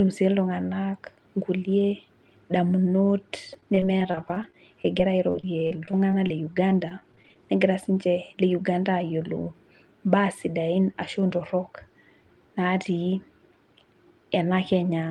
sii iltunganak nkulie damunot nemeeta apa egira airorie iltunganak le uganda negirae sii ninche Ile Uganda aayiolou imbaa sidain ashu ntorok natii ena Kenya.